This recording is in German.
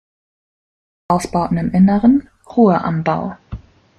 Ausbauten im Inneren Ruhe am Bau.